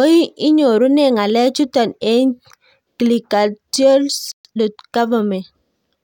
inyurune ng'alek chutok eng' clicaltrials.gov.